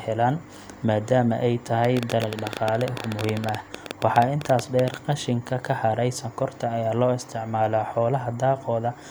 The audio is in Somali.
helaan, maadaama ay tahay dalag dhaqaale oo muhiim ah. Waxaa intaas dheer, qashinka ka haray sonkorta ayaa loo isticmaalaa xoolaha daaqooda